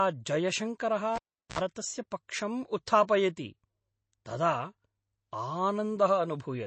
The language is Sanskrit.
जयशङ्करः भारतस्य पक्षम् उत्थापयति, तदा आनन्दः अनुभूयते।